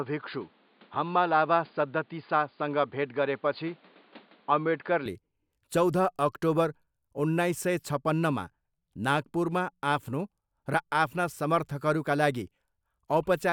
भिक्षु हम्मालावा सद्दतिसासँग भेट गरेपछि, अम्बेडकरले चौध अक्टोबर उन्नाइस सय छपन्नमा नागपुरमा आफ्नो र आफ्ना समर्थकहरूका लागि औपचारिक